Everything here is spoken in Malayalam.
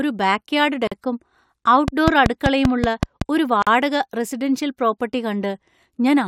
ഒരു ബാക്ക് യാർഡ് ഡെക്കും ,ഔട്ട്ഡോർ അടുക്കളയും ഉള്ള ഒരു വാടക റെസിഡൻഷ്യൽ പ്രോപ്പർട്ടി കണ്ട് ഞാന്‍